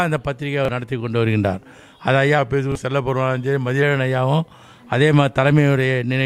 அந்த பத்திரிகையை நடத்தி கொண்டு வருகின்றார் அது ஐயா பேசும் செல்லப்பெருமானும் சரி மதியழன் ஐயாவும் அதே மாதிரி தலைமையுடைய